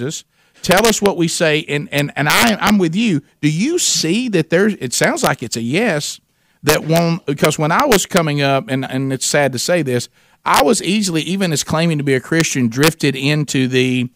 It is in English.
Jesus." Tell us what we say, and and and I I'm with you. Do you see that there's? It sounds like it's a yes that one because when I was coming up, and and it's sad to say this, I was easily, even as claiming to be a Christian, drifted into the